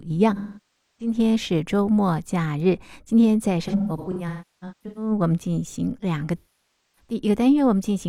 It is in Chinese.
一样天是周末假日。今天在《生活不一样》节目当中，我们进行两个一个单元我们进行